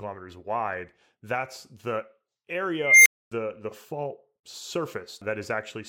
kilometers wide. That's the area the, the fault surface that is actually